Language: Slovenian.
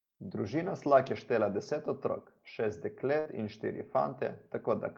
Družina Slak je štela deset otrok, šest deklet in štiri fante, tako da